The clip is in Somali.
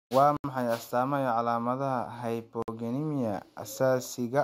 Waa maxay astamaha iyo calaamadaha Hypomagnesemia aasaasiga